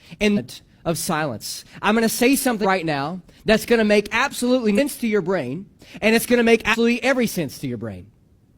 in moment of silence. I'm going to say something right now that's going to make absolutely sense to your brain, and it's going to make absolutely every sense to your brain.